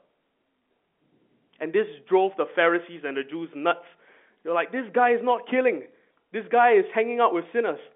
And this drove the Pharisees and the Jews nuts. They're like, this guy is not killing. This guy is hanging out with sinners.